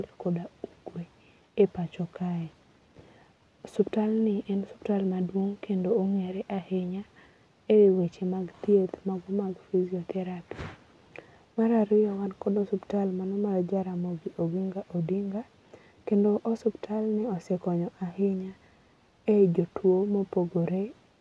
kod ugwe e pacho kae. Osuptal ni en osuptal maduong ong'ere ahinya e weche mag thieth mago mag physiotherapy. Mar ariyo wan kod osuptal mano mar Jaramogi Oginga Odinga. Kendo osuptal ni osekonyo ahinya e jo tuo mopogore